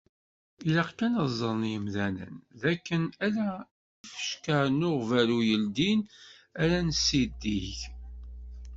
Ilaq kan ad ẓren yimdanen d akken ala ifecka n uɣbalu yeldin ara nessidig.